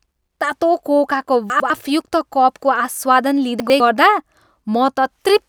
तात्तातो कोकाको वाफयुक्त कपको आस्वादन लिँदै गर्दा म त